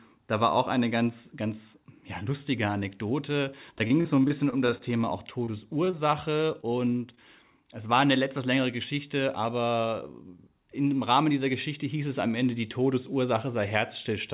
da war auch eine ganz, ganz ja, lustige Anekdote. Da ging es so ein bisschen um das Thema auch Todesursache und es war eine etwas längere Geschichte, aber im Rahmen dieser Geschichte hieß es am Ende, die Todesursache sei Herzstillstand.